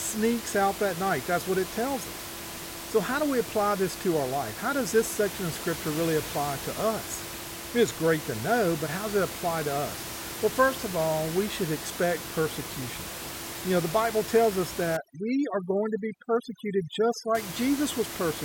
sneaks out that night. That's what it tells us. So, how do we apply this to our life? How does this section of Scripture really apply to us? I mean, it's great to know, but how does it apply to us? Well, first of all, we should expect persecution. You know, the Bible tells us that we are going to be persecuted just like Jesus was